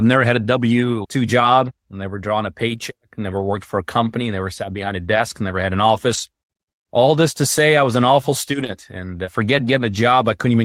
never had a W 2 job, never drawn a paycheck never worked for a company, never sat behind a desk, never had an office. All this to say, I was an awful student and uh, forget getting a job. I couldn't even